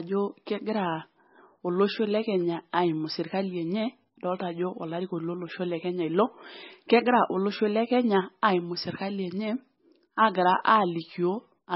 ajo kegira olosho le kenya aimu serkali enye idolita ajo olarikoni lo losho le kenya ilo kegira olosho le Kenya aimu serkali enye egira alikioo